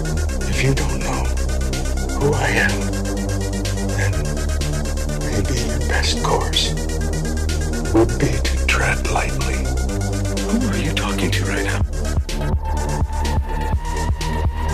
If you don't know who I am, then maybe your best course would be to that lightly. Who are you talking to right now?